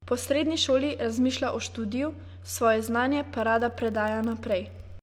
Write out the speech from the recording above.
Po srednji šoli razmišlja o študiju, svoje znanje pa rada predaja naprej.